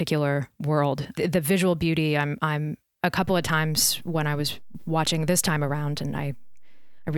particular world. The, the, visual beauty, I'm, I'm a couple of times when I was watching this time around, and I, I